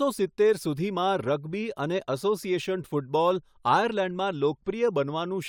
સિત્તેર સુધીમાં, રગ્બી અને એસોસિએશન ફૂટબોલ આયર્લેન્ડમાં લોકપ્રિય બનવાનું